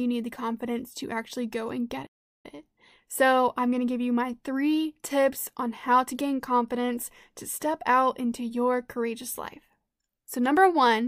need the confidence to actually go and get it. So, I'm going to give you my three tips on how to gain confidence to step out into your courageous life. So, number one